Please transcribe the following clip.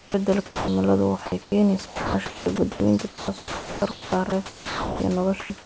Isbeddelka cimiladu waxay keenaysaa aashito badweynta, taas oo khatar ku ah reefs coral iyo nolosha